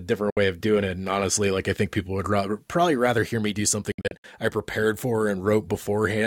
different way of doing it. And honestly, like I think people would probably rather hear me do something that I prepared for and wrote beforehand